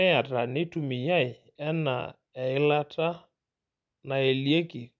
naayiata neitumiyay enaa eilata nayelieki